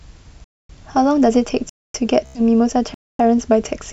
how long does it take to get Mimosa Terrace by taxi